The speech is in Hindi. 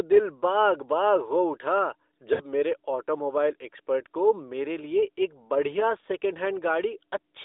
दिल बाग बाग हो उठा मेरे ऑटोमोबाइल एक्सपर्ट को मेरे लिए एक बढ़िया सेकंड हैंड गाड़ी अच्छी